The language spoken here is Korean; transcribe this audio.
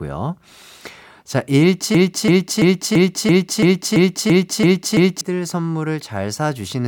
싶고요. 자, 1760님. 아이들 선물을 잘 사주시는데요.